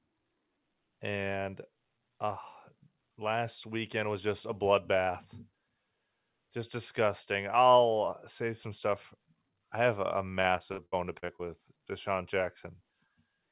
And uh, last weekend was just a bloodbath. Just disgusting. I'll save some stuff. I have a, massive bone to pick with DeSean Jackson.